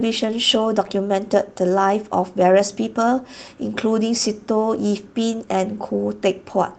television show documented the lives of various people including Sitoh Yih Pin and Khoo Teck Puat